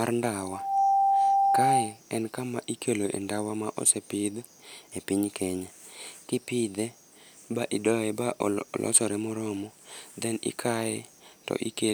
mar ndawa. Kae en kama ikeloe e ndawa ma osepidh, e piny Kenya. To ipidhe ba idoye, ba olosore moromo. Then ikaye, to ikele